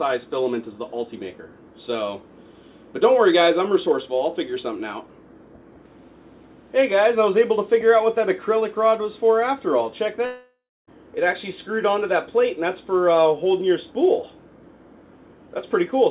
size filament as the Ultimaker. So, but don't worry guys, I'm resourceful. I'll figure something out. Hey guys, I was able to figure out what that acrylic rod was for after all. Check that It actually screwed onto that plate and that's for uh, holding your spool. That's pretty cool.